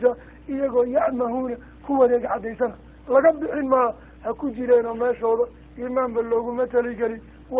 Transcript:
iyagoo yacmahuuna ku wareeg cadaysana laga bixin maa ha ku jireenoo meeshooda imaanba looguma taligelin wa